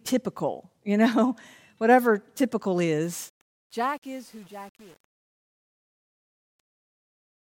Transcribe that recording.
typical you know, whatever typical is. Jack is who Jack is. So, what does hopeful